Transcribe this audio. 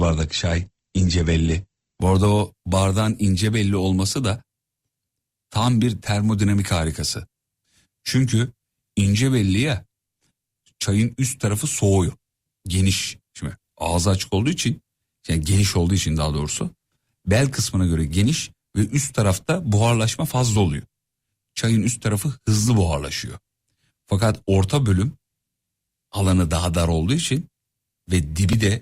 bardak çay ince belli. Bu arada o bardan ince belli olması da tam bir termodinamik harikası. Çünkü ince belli ya çayın üst tarafı soğuyor. Geniş. Şimdi ağzı açık olduğu için yani geniş olduğu için daha doğrusu bel kısmına göre geniş ve üst tarafta buharlaşma fazla oluyor. Çayın üst tarafı hızlı buharlaşıyor. Fakat orta bölüm alanı daha dar olduğu için ve dibi de